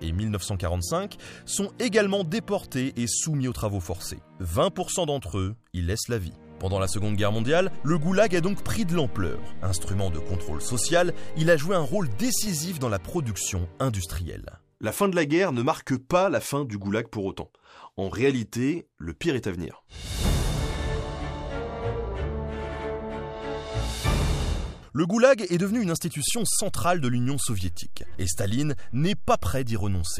et 1945 sont également déportés et soumis aux travaux forcés. 20% d'entre eux y laissent la vie. Pendant la Seconde Guerre mondiale, le goulag a donc pris de l'ampleur. Instrument de contrôle social, il a joué un rôle décisif dans la production industrielle. La fin de la guerre ne marque pas la fin du goulag pour autant. En réalité, le pire est à venir. Le goulag est devenu une institution centrale de l'Union soviétique, et Staline n'est pas prêt d'y renoncer.